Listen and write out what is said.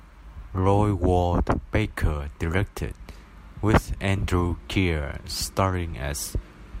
Roy Ward Baker directed, with Andrew Keir starring as